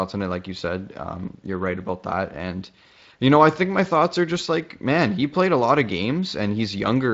thoughts on it. Like you said, um, you're right about that. And you know, I think my thoughts are just like, man, he played a lot of games, and he's younger